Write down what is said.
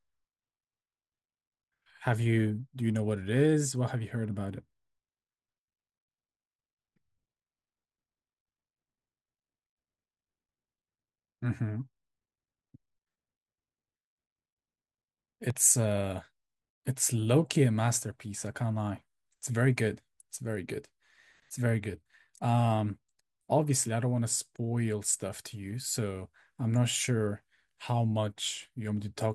Have you, do you know what it is? What have you heard about it? hmm It's uh it's low-key a masterpiece, I can't lie. It's very good. It's very good. It's very good. Um, obviously I don't want to spoil stuff to you, so I'm not sure how much you want me to talk